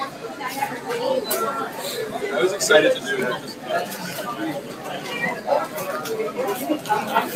was excited to do it.